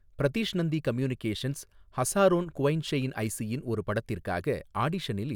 Pritish Nandy communications, Hazaaron Khwaishein ஐசியின் ஒரு படத்திற்காக ஆடிஷனில்